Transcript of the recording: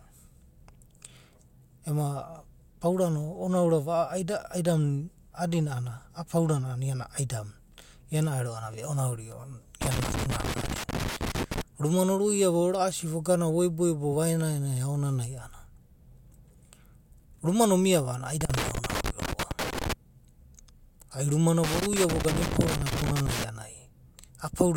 Ema paurana, o’onaurava a’a aida’mu na a’aidina a’anana, a’a paurana a’anana aida’mu na’iana ero a’anana veo onaurio a’a naku nana a’anana. Rumana oruiava ora’asive oganava oeboebova aenai aonanai a’anan, rumanai omi ava a’anana. aida’muna e’onauriova, ai ruma na voruia vogana emu paurana abunana, a’anana ai a’a paurana